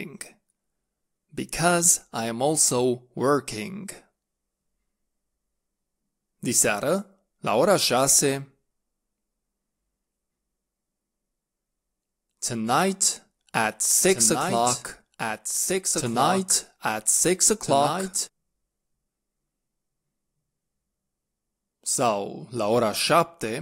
Because I am also working. Diseară, la ora 6. Tonight at 6 o'clock. Tonight at 6 o'clock. Sau la ora 7.